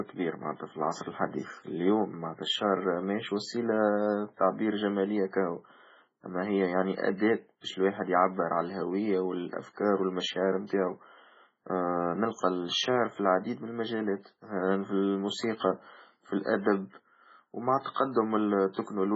كبير معنتها في العصر الحديث اليوم معنتها الشعر ماهيش وسيلة تعبير جمالية أما هي يعني آداة باش الواحد يعبر على الهوية والأفكار والمشاعر متاعو، نلقى الشعر في العديد من المجالات مثلا في الموسيقى، في الأدب، ومع تقدم التكنولوجيا